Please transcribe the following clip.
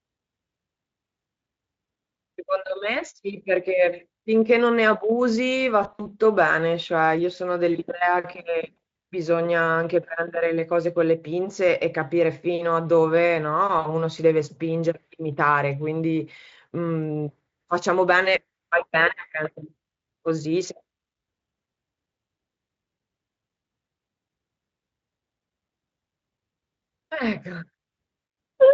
Secondo me sì, perché finché non ne abusi va tutto bene, cioè io sono dell'idea che bisogna anche prendere le cose con le pinze e capire fino a dove, no, uno si deve spingere, limitare, quindi mh, facciamo bene, fai bene, anche così. se- Ecco,